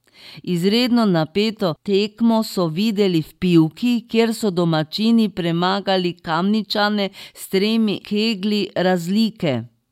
Izredno napeto tekmo so videli v Pivki, kjer so domačini premagali Kamničane s tremi keglji razlike.